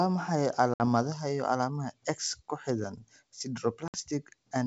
maxay calamadaha iyo calaamadaha X-ku xidhan sideroblastic